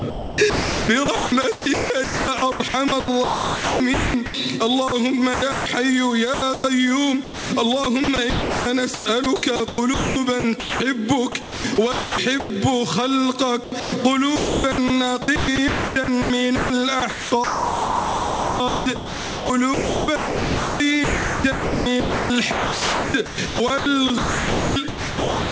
يا أرحم الراحمين اللهم يا حي يا قيوم اللهم إنا نسألك قلوبا تحبك وتحب خلقك قلوبا نقية من الأحقاد قلوبا نقية من الحسد والغل